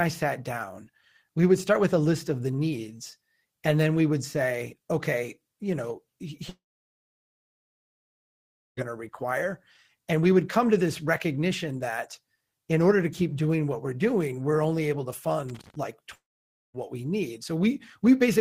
I sat down, we would start with a list of the needs, and then we would say, okay, you know, here's going to require. And we would come to this recognition that in order to keep doing what we're doing, we're only able to fund like what we need. So we we basically